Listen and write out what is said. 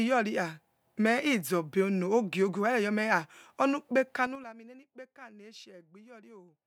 ryon robe uno ogiogio akhareyome he onú peka nurami onukpekaniniramins on enipera esiegber yori alo